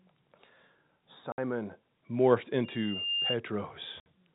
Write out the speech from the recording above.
Simon morphed into Petros